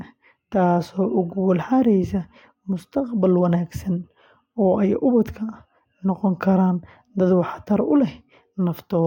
taasoo u gogol xaareysa mustaqbal wanaagsan oo ay ubadku noqon karaan dad waxtar u leh naftooda,